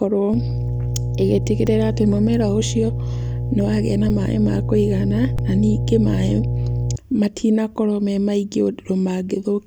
ĩgĩtigĩrĩra atĩ mumera ũcio nĩwagĩa maaĩ ma kũigana na ningĩ maaĩ matinakorwo me maingĩ ũndũ mangĩthũkia